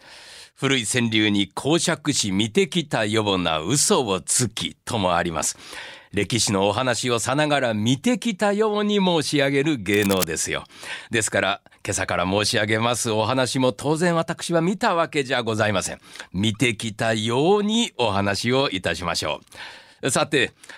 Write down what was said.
古い川柳に公爵師見てきたような嘘をつきともあります。歴史のお話をさながら見てきたように申し上げる芸能ですよ。ですから、今朝から申し上げますお話も当然私は見たわけじゃございません。見てきたようにお話をいたしましょう。さて、